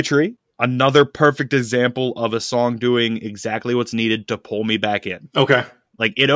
Tree, another perfect example of a song doing exactly what's needed to pull me back in. Okay. Like it